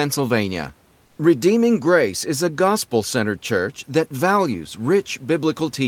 Pennsylvania. Redeeming Grace is a gospel centered church that values rich biblical